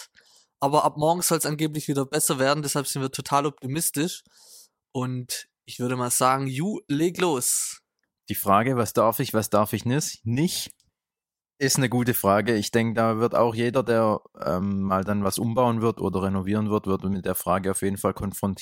aber ab morgen soll es angeblich wieder besser werden, deshalb sind wir total optimistisch. Und ich würde mal sagen, Ju, leg los. Die Frage, was darf ich, was darf ich nicht, ist eine gute Frage. Ich denke, da wird auch jeder, der ähm, mal dann was umbauen wird oder renovieren wird, wird mit der Frage auf jeden Fall konfrontiert